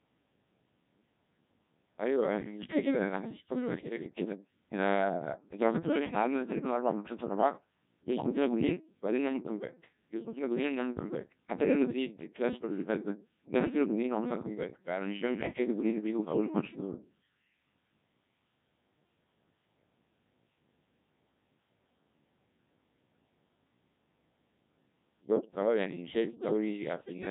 ايوه آه، مش كده كده انا حاسس الفتره الاخيره كانت كده يعني انا انت لو خدت بالك احنا قعدنا تقريبا اربع ماتشات ورا بعض بيدخل فينا جونين وبعدين نعمل كومباك يدخل فينا جونين ونعمل كومباك حتى ريال مدريد الكلاسيكو اللي فات ده دخل فينا جونين وعملنا كومباك فانا مش فاهم ايه حكايه الجونين اللي بيجوا في اول ماتش دول بالظبط اه يعني شايف الدوري قفلناه